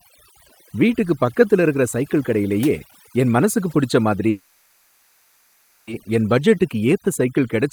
வீட்டுக்கு பக்கத்துல இருக்குற சைக்கிள் கடையிலேயே, என் மனசுக்கு புடிச்ச மாதிரி, என் பட்ஜெட்டுக்கு ஏத்த சைக்கிள் கிடைச்ச